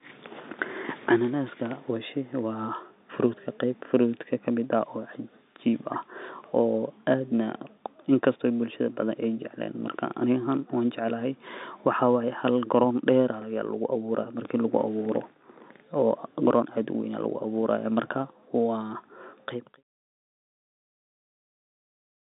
Ananaska wa sheeyga waa fruit ka qayb fruit ka kabidaa oo ajeeb ah oo aadna in kastoo bulshada badan ay jecleyn. Markaan ani aa han ujeeclahay waxaa waay hal garoon dheera lagaa lagu abuuray markii lagu abuuro oo garoon adi igu weyn lagu abuuray. Markaa waa qayb qayb. Wa isku dhex jiray asagoo badan